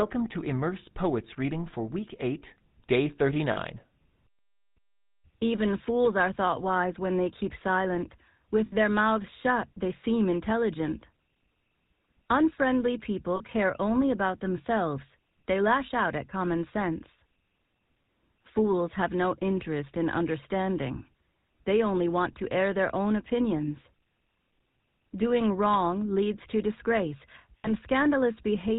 Welcome to Immerse Poets Reading for Week 8, Day 39. Even fools are thought wise when they keep silent. With their mouths shut, they seem intelligent. Unfriendly people care only about themselves, they lash out at common sense. Fools have no interest in understanding, they only want to air their own opinions. Doing wrong leads to disgrace, and scandalous behavior